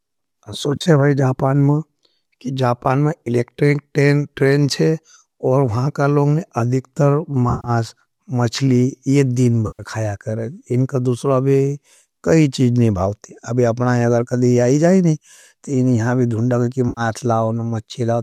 असो छे भाई जापान में एलेक्ट्रेंट ट्रेन चे और वहाँ का लोगने अधिकतर मास, मचली ये दिन खाया करें। इनका दूसरो अभी कई चीज नहीं भावती। अब अपना ये अगर कदी आयी जाई नहीं, तो इन यहाँ भी दून ड़न करें कि मास लाओ न मचली लाओ